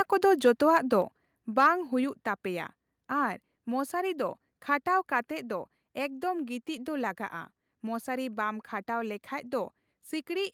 ᱠᱚᱫᱚ ᱡᱚᱛᱚᱣᱟᱜ ᱫᱚ ᱵᱟᱝ ᱦᱩᱭᱩᱜ ᱛᱟᱯᱮᱭᱟ ᱟᱨ ᱢᱚᱥᱟᱨᱤ ᱫᱚ ᱠᱷᱟᱴᱟᱣ ᱠᱟᱛᱮᱜ ᱫᱚ ᱮᱠᱫᱚᱢ ᱜᱤᱛᱤᱪ ᱫᱚ ᱞᱟᱜᱟᱜᱼᱟ ᱢᱚᱥᱟᱨᱤ ᱵᱟᱢ ᱠᱷᱟᱴᱟᱣ ᱞᱮᱠᱷᱟᱡ ᱫᱚ ᱥᱤᱠᱲᱤᱡ